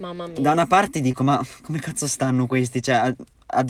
Mamma mia. Da una parte dico, ma come cazzo stanno questi? Cioè, a, a